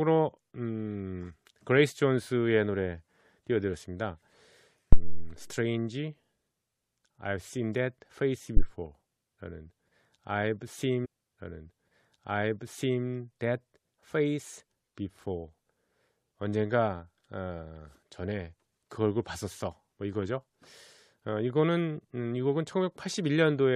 곡으로 음, 그레이스 존스의 노래 띄워드렸습니다. 음, Strange, I've seen that face before 라는 I've seen that face before 언젠가 어, 전에 그 얼굴 봤었어 뭐 이거죠. 어, 이거는 음, 이 곡은 1981년도에